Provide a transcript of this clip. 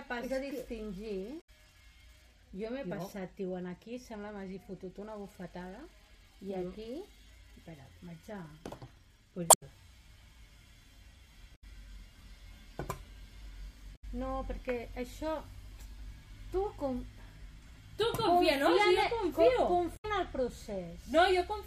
capaç és de distingir. Jo m'he passat, tio, en aquí, sembla que m'hagi fotut una bufetada, i jo... aquí... Espera, vaig a... Pues No, perquè això... Tu com Tu confia, confia no? sí, jo confio. Confia en el procés. No, jo confio